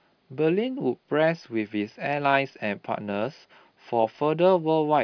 Berlin would press with its allies and partners for further worldwide